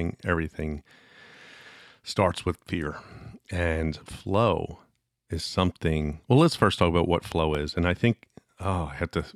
everything starts with fear. And flow is something. Well, let's first talk about what flow is. And I think, oh, I have to,